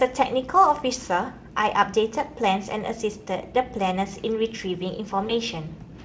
a technical officer I updated plans and assisted the planners in retrieving information